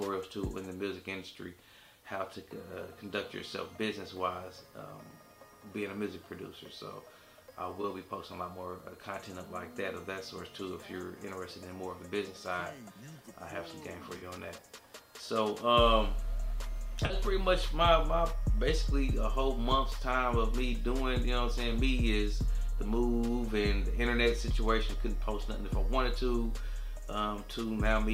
tutorials too in the music industry, how to uh, conduct yourself business-wise, um, being a music producer. So I will be posting a lot more uh, content up like that of that sort too. If you're interested in more of the business side, I have some game for you on that. So um, that's pretty much my my basically a whole month's time of me doing. You know what I'm saying? Me is the move and the internet situation, couldn't post nothing if I wanted to, um, to now me